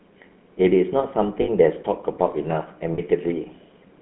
it is not something that's talked about enough admittedly